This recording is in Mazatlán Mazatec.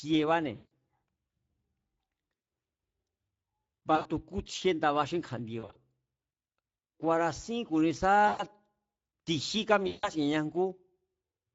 batu jkú tsjíendaba xí kui kja̱ndieba̱, ku̱a̱ra̱sín ku̱nisá ti̱jí kamitjasienña jngú,